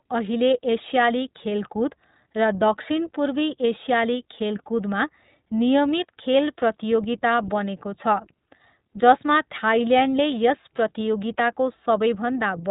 अहिले एसियाली खेलकुद र दक्षिणपूर्वी एसियाली खेलकुदमा नियमित खेल प्रतियोगिता बनेको छ, जसमा थाइल्यान्डले यस प्रतियोगिताको सबैभन्दा